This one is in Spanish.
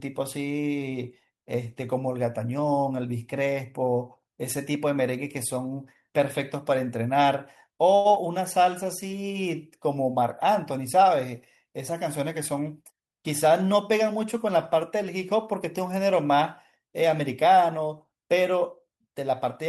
tipo así, este, como el Gatañón, Elvis Crespo, ese tipo de merengue que son perfectos para entrenar, o una salsa así como Marc Anthony, ¿sabes? Esas canciones que son, quizás no pegan mucho con la parte del hip hop porque este es un género más eh, americano, pero de la parte